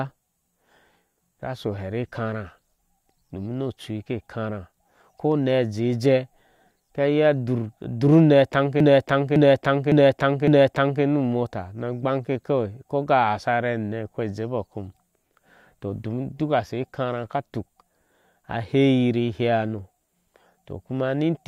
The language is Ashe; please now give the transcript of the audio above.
ake kera ko unce a jee a jɛɛ aka iya a dur adur unee a tanke nu umota na kpanke kwa ko ka hasha are nine e ko a jeeɔɔ kom. do domin duk ashe ekara katuk a hai iyire e heea hono